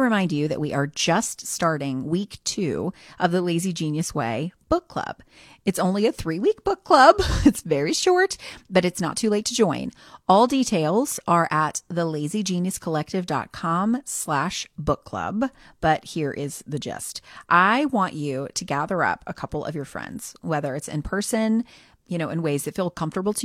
remind you that we are just starting week two of the Lazy Genius Way book club. It's only a three week book club, it's very short, but it's not too late to join. All details are at thelazygeniuscollective.com slash book club, but here is the gist. I want you to gather up a couple of your friends, whether it's in person, you know, in ways that feel comfortable to